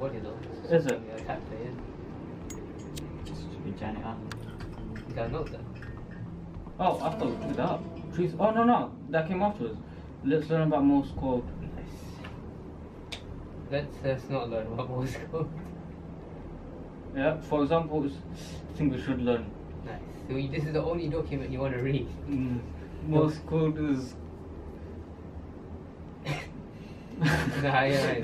버리도 Is it? I can't pay it. Should be Janet Allen. You gotta note that. Oh, I thought look it up. Trees. Oh no no, that came afterwards. Let's learn about Morse code. Nice. Let's let's not learn about Morse code. Yeah. For example, I think we should learn. Nice. So this is the only document you want to read. Mm. Morse code is nah, don't